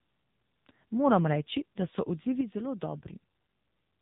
Moram reči, da so odzivi zelo dobri.